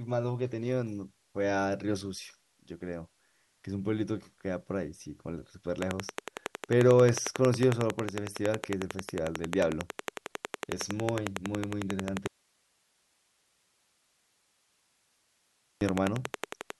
más loco que he tenido no- fue a Río Sucio, yo creo, que es un pueblito que queda por ahí, sí, como súper lejos, pero es conocido solo por ese festival que es el Festival del Diablo. Es muy, muy, muy interesante. hermano